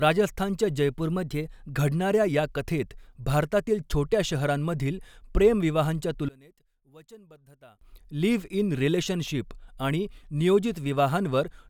राजस्थानच्या जयपूरमध्ये घडणाऱ्या या कथेत भारतातील छोट्या शहरांमधील प्रेम विवाहांच्या तुलनेत वचनबद्धता, लिव्ह इन रिलेशनशिप आणि नियोजित विवाहांवर